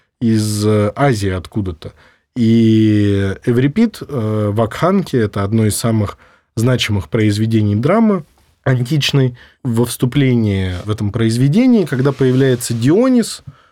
из э, Азии откуда-то. И Эврипид э, в Акханке, это одно из самых значимых произведений драмы, античной во вступлении в этом произведении, когда появляется Дионис,